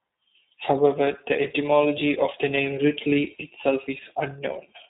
However, the etymology of the name "ridley" itself is unknown.